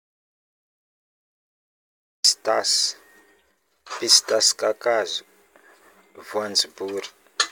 pistace, pistace kakazo, voajobory